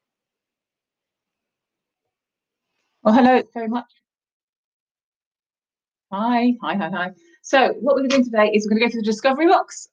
Well, oh, hello very much. Hi, hi, hi, hi. So what we're going to do today is we're going to go through the discovery box.